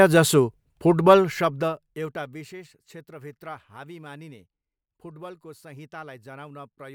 प्रायजसो, 'फुटबल' शब्द एउटा विशेष क्षेत्रभित्र हावी मानिने फुटबलको संहितालाई जनाउन